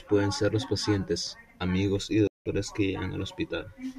pueden ser los pacientes, amigos y doctores que lleguen al hospital.